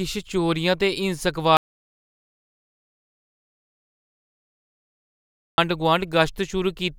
किश चोरियां ते हिंसक आंढ-गुआंढ गश्त शुरू